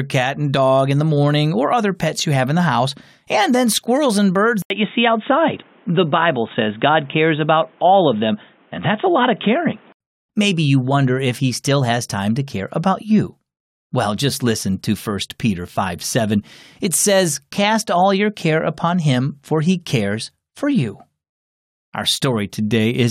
cat and dog in the morning or other pets you have in the house, and then squirrels and birds that you see outside. The Bible says God cares about all of them, and that's a lot of caring. Maybe you wonder if He still has time to care about you. Well, just listen to 1 Peter 5 7. It says, Cast all your care upon Him, for He cares for you. Our story today is